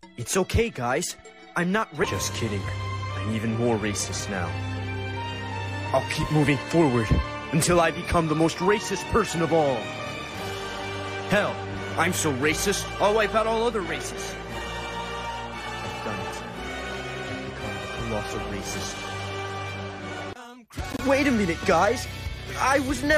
It's okay, guys. I'm not ra- Just kidding. I'm even more racist now. I'll keep moving forward until I become the most racist person of all. Hell, I'm so racist, I'll wipe out all other races. I've done it. I've become a colossal racist. Wait a minute, guys! I was never